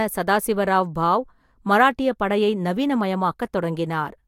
சதாசிவராவ் பாவ், மராட்டியப் படையை நவீனமயமாக்கத் தொடங்கினார்.